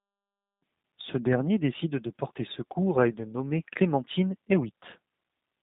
Ce dernier décide de porter secours à une nommée Clementine Hewitt.